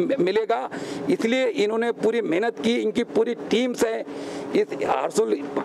मिलेगा इसलिए इन्होंने पूरी मेहनत की इनकी पूरी टीम्स हैं इस हरसुल